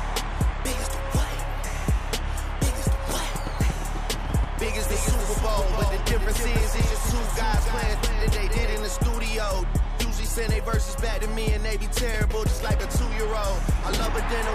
Biggest the what? Biggest the what? Big as the Super Bowl, but the difference is it's just two guys playing that they did in the studio. Usually send they verses back to me and they be terrible, just like a two year old over dinner